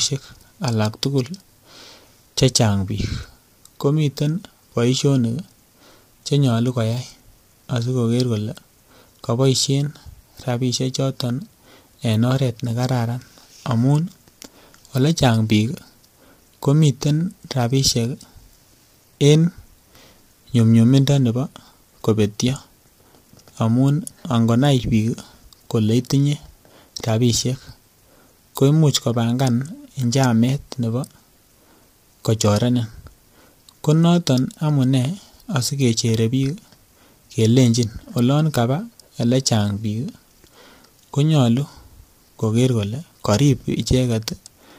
alak tugul Che Chang bik komiten boisionik Che nyolu koyai asi koger kole koboisien rabisiechoto en oret ne kararan amun Ole chang bik komiten rabisiek en nyumnyumindo nebo kobetyo amun angonai bik kole itinye rabisiek komuch kopangan njamet nebo kochorenin ko noton amune asi kechere bik kelenjin olon kaba Ole chang bik ko nyolu koger kole karib icheget